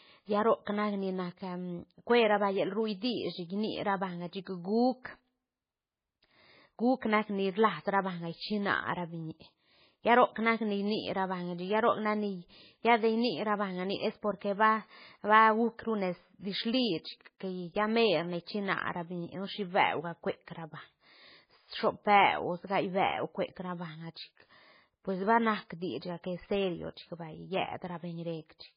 lla roc nac ni nac cuera banga llal ruí dich chic ni ra banga chic guuc guuc nac ni rlas ra banga gchïna ra biñi lla roc nac ni rni ra banga chic lla roc nac ni lla de rni ra banga nic es porque ba- ba juc rone dish li chic que llamer ne gchïna ra biñi don shi beuga cuec ra banga shoop beu gaí beu cuec ra banga chic pues va nac dichga que serio chic vay llet ra beiñ rec chic.